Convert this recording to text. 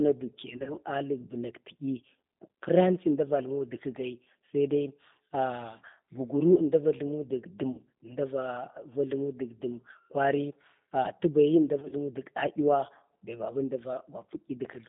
adak bənak tə'yi. pəran əmdau valwau də kəgai, saidai ah buguru əmda dək dəm, kwari təbayi əmda vajləmi dək aryuwa, be babi əmda va pə'yi kajluwa